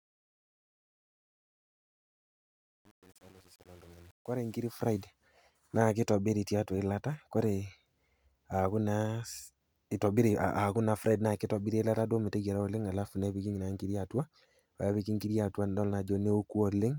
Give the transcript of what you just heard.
si tosesen loltungani amu keponu naa, nutrients tosesen loltungani, ore nkirik naa kitobiri tiatua eialata ore aaku naa fried na kitobiri naa eilatamitobiri oleng nepiki naa nkirik atua nidol na ajo neoku oleng